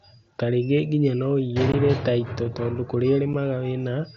ta rĩngĩ nginya no ũigĩrĩre title tondũ kũrĩa ũrĩmaga wĩna